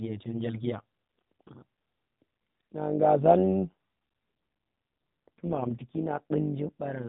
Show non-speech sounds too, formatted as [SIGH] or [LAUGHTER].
chin njel kiya. [NOISE] Nga ngasang tu magham tu ki na ƙun njib barang